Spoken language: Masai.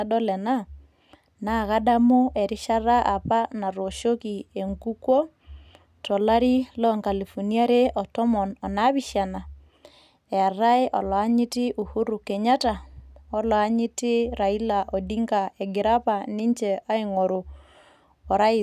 ena naa kadamu erishata apa natooshoki enkukuo tolari loo nkalifuni are o tomon o naapishana eetay oloyanyiti Uhuru kenyatta o loyanyiti Raila odinga egira apa ninche aing'oru orais